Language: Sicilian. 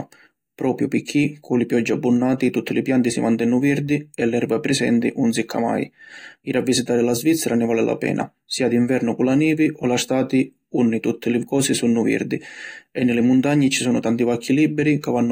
propiu pirchì cu li pioggi abbunnati tutti li pianti si mantennu virdi e l’erva prisenti 'un sicca mai. Jiri a visitari la Svizzera ni vali la pena, sia di nvernu cu la nivi o la stati unni tutti li cosi sunnu virdi e ni li muntagni ci sunnu tanti vacchi liberi ca vannu